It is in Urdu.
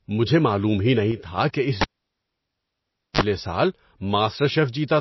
مجھے معلوم ہی نہیں تھا کہ اس پچھلے سال ماسٹر شیف جیتا